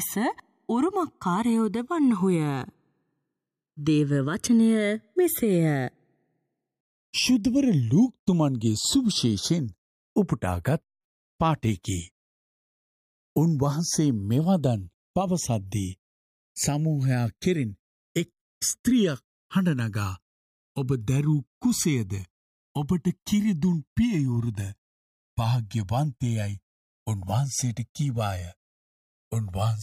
ලෙස උරුමක්කාරයෝද වන්නහුය. දේව වචනය මෙසේය. ශුද්ධවර ලූක්තුමන්ගේ සුවිශේෂෙන් උපුටාගත් පාටයකි. උන්වහන්සේ මෙවදන් පවසද්දී සමූහයා කෙරෙන් එක් ස්ත්‍රියක් හඬනගා ඔබ දැරූ කුසේද ඔබට කිරිදුන් පියයුරුද භාග්‍යවන්තයයි උන්වහන්සේට කීවාය. උන්වහන්සේද